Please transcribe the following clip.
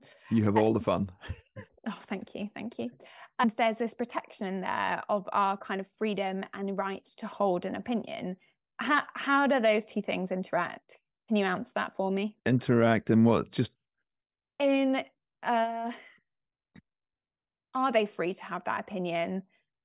You have all the fun. oh, thank you. Thank you. And there's this protection in there of our kind of freedom and right to hold an opinion. How, how do those two things interact? Can you answer that for me? Interact in what? Just in. Uh, are they free to have that opinion?